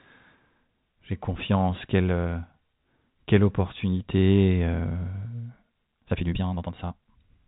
j'ai confiance, quelle, euh, opportunité, euh, ça fait du bien d'entendre ça.